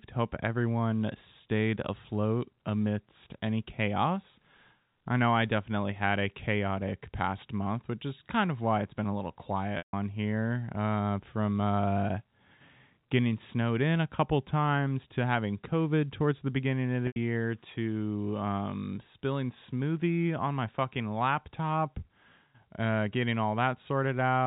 Hope everyone stayed afloat amidst any chaos. I know I definitely had a chaotic past month, which is kind of why it's been a little quiet on here uh, from uh, getting snowed in a couple times to having COVID towards the beginning of the year to um, spilling smoothie on my fucking laptop, uh, getting all that sorted out